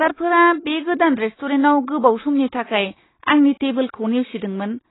वेटारफोरा बे गोदान रेस्टुरेन्टाव गोबाव समनि थाखाय आंनि टेबोलखौ नेवसिदोंमोन,